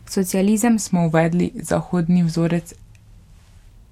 V socializem smo uvedli zahodni vzorec